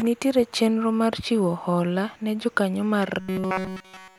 nitiere chenro mar chiwo hola ne jokanyo mar riwruok ?